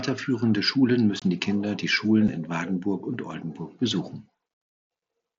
weiterführende Schulen müssen die Kinder die Schulen in Wardenburg und Oldenburg besuchen.